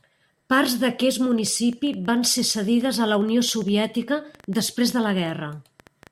Parts d'aquest municipi van ser cedides a la Unió Soviètica després de la guerra.